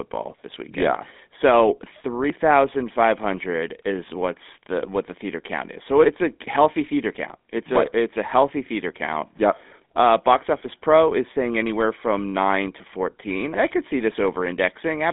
football this weekend. Yeah. So 3,500 is what's the, what the theater count is. So it's it's a healthy theater count. It's a, right. it's a healthy theater count. Yep. Yeah. Uh, Box Office Pro is saying anywhere from 9 to 14. mean, I could see this over indexing,